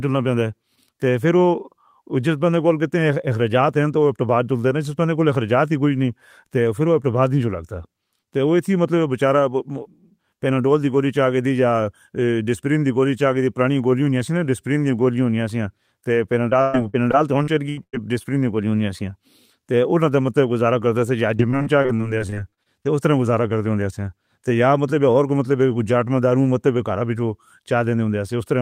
پھر او پھر او مطلب بیچارہ۔ تو پھر او بدلے وی چیزیں